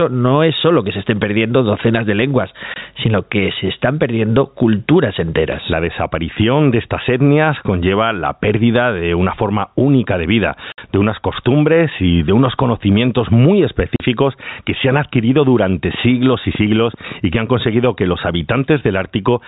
no es solo que se estén perdiendo docenas de lenguas, sino que se están perdiendo culturas enteras. La desaparición de estas etnias conlleva la pérdida de una forma única de vida, de unas costumbres y de unos conocimientos muy específicos que se han adquirido durante siglos y siglos y que han conseguido que los habitantes del Ártico